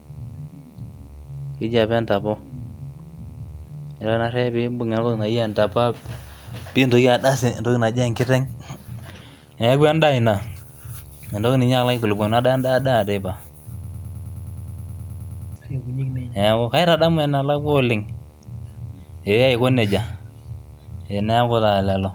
tinitum enatoki nintoki adas enkiteng' neeku edaa ina mintoki ninye alo adamu edaa teipa neeku kaitadamu oleng'.